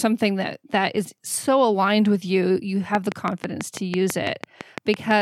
something that that is so aligned with you you have the confidence to use it